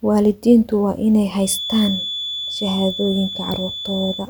Waalidiintu waa inay haystaan ??shahaadooyinka carruurtooda.